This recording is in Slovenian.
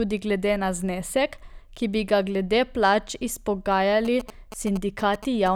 tudi glede na znesek, ki bi ga glede plač izpogajali s sindikati